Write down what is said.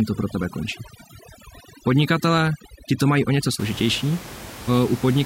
to pro tebe končí. Podnikatele ti to mají o něco složitější. Eh, u